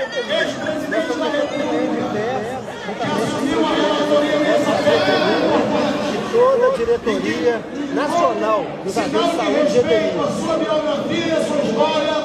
da República, que é né? assumiu a relatoria dessa pedra importante. toda a diretoria nacional do agentes de respeito à sua biografia, sua história,